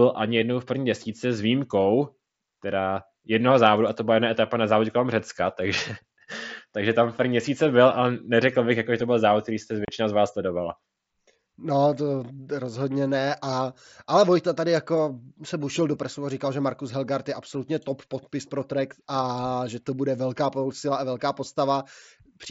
ani jednou v první desítce s výjimkou, teda jednoho závodu, a to byla jedna etapa na závodě kolem Řecka, takže, takže tam v první měsíce byl, ale neřekl bych, jako, že to byl závod, který jste většina z vás sledovala. No, to rozhodně ne. A, ale Vojta tady jako se bušil do prsu a říkal, že Markus Helgard je absolutně top podpis pro Trek a že to bude velká sila a velká postava